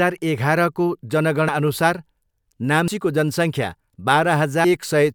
एघारको जनगणनाअनुसार, नाम्चीको जनसङ्ख्या बाह्र हजार एक सय